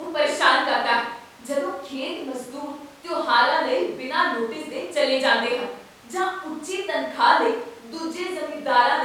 ਪਰੇਸ਼ਾਨ ਕਰਦਾ ਹੈ ਜਦੋਂ ਖੇਤ ਮਜ਼ਦੂਰ ਤਿਉਹਾਰਾਂ ਲਈ ਬਿਨਾਂ ਨੋਟਿਸ ਦੇ ਚੱਲੇ ਜਾਂਦੇ ਹਨ ਜਾਂ ਉੱਚੀ ਤਨਖ਼ਾਹ ਲਈ ਦੂਜੇ ਜ਼ਿਮੀਦਾਰਾਂ ਲਈ